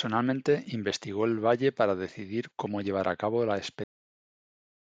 Personalmente, investigó el valle para decidir cómo llevar a cabo la expedición.